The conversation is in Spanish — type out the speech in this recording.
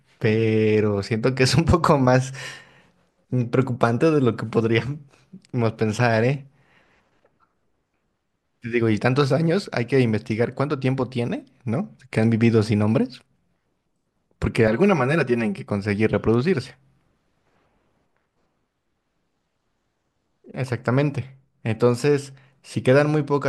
Pero siento que es un poco más mm, preocupante de lo que podríamos pensar, ¿eh? Te Digo, y tantos años, hay que investigar cuánto tiempo tiene, ¿no? Que han vivido sin hombres, porque de alguna manera tienen que conseguir reproducirse. Exactamente. Entonces, si quedan muy pocas